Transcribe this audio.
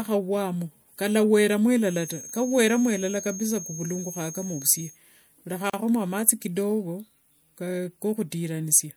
kakhawamo, kalawereramo lala ta, kawereramo lala kavulungukhanga kama ovusie. Thukhakhomo mathi kidogo kokhutiranishia.